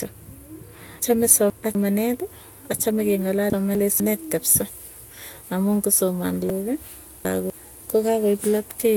achane somaneti achame keng'alale somanet kapsa amuu, ngosoman lagooki, kokakoek lapkeyeti.